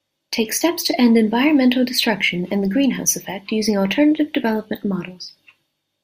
Take steps to end environmental destruction and the greenhouse effect using alternative development models.